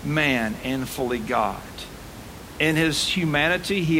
man and fully God. In his humanity, he